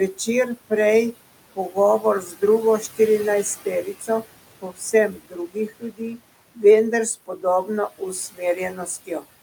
Večer prej pogovor z drugo štirinajsterico povsem drugih ljudi, vendar s podobno usmerjenostjo.